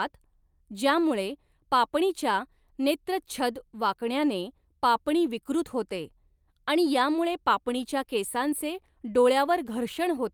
ज्यामुळे पापणीच्या नेत्रच्छद वाकण्याने पापणी विकृत होते, आणि यामुळे पापणीच्या केसांचे डोळ्यावर घर्षण